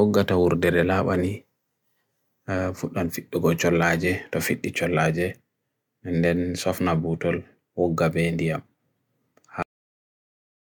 hite fiyaaki nden